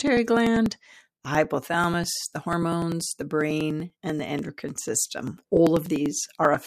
gland, the hypothalamus, the hormones, the brain, and the endocrine system. All of these are